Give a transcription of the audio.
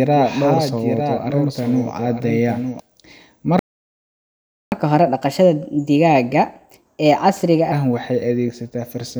Waxaa jira dhowr sababood oo arrintan u caddaynaya: Marka hore, dhaqashada digaaga ee casriga ah waxay adeegsataa